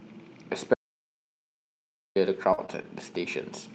expect clear the crowds at the stations